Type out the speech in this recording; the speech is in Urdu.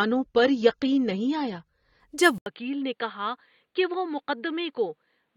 کانوں پر یقین نہیں آیا جب وکیل نے کہا کہ وہ مقدمے کو